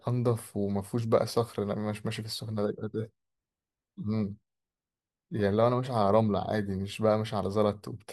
انضف وما فيهوش بقى صخر لما مش ماشي في السخنه ده مم. يعني لو انا ماشي على رملة عادي مش بقى ماشي على زلط